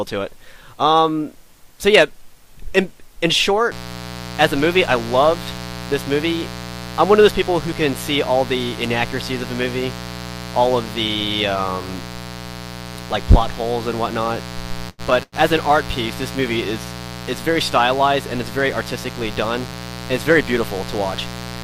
to it. Um, so yeah, in in short, as a movie, I loved this movie. I'm one of those people who can see all the inaccuracies of a movie, all of the um, like plot holes and whatnot. But as an art piece, this movie is it's very stylized and it's very artistically done. And it's very beautiful to watch,